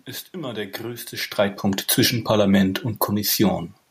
ist immer der größte Streitpunkt zwischen Parlament und Kommission.